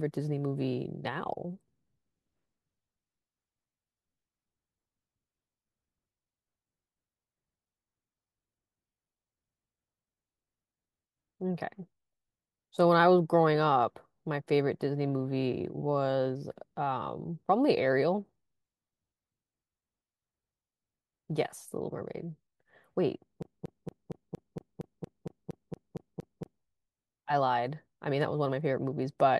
Disney movie now. Okay. So when I was growing up, my favorite Disney movie was um probably Ariel. Yes, The Little Mermaid. Wait, what I lied. I mean, that was one of my favorite movies, but.